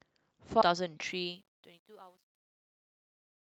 fourth thousand three twenty two hour three min seven second